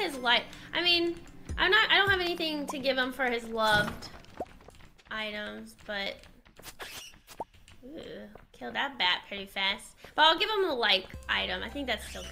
his life. I mean, I'm not I don't have anything to give him for his loved items, but Ooh, kill that bat pretty fast. But I'll give him the like item. I think that's still